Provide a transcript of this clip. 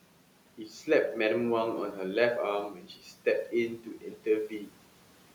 he slapped Madam Wang on her left arm when she stepped in to intervene